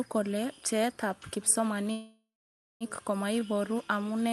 kole bjeetab kipsomanink komaiboru amunee